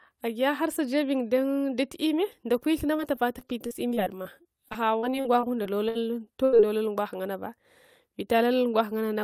agiya harsajibiyum dantatu lmma ndakawithamma tapa tapi tus im yadma aha wani ngwaghunda tolul tol ndotul ngwa gu ngansba vitalalal gwagh ngananogu